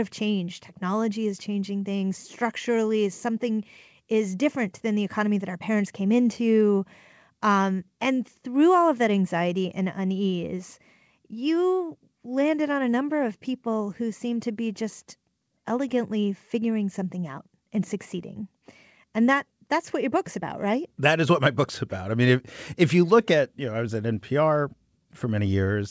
of change. Technology is changing things structurally, something is different than the economy that our parents came into. Um, and through all of that anxiety and unease, you landed on a number of people who seem to be just elegantly figuring something out and succeeding. And that that's what your book's about, right? That is what my book's about. I mean, if if you look at, you know, I was at NPR for many years,